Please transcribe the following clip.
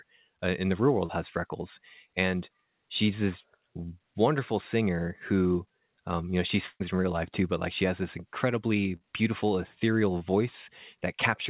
uh, in the real world has freckles and she's this wonderful singer who um, you know she sings in real life too but like she has this incredibly beautiful ethereal voice that